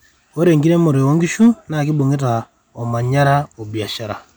ore eramatare oo inkishu naa kibongeta omanyaa o biashara